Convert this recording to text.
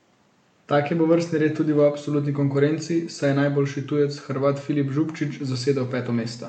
Tak je bil vrstni red tudi v absolutni konkurenci, saj je najboljši tujec, Hrvat Filip Zubčić, zasedel peto mesto.